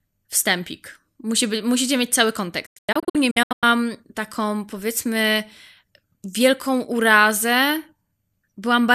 wstępik. Musi być, musicie mieć cały kontekst. Ja ogólnie miałam taką, powiedzmy, wielką urazę. Byłam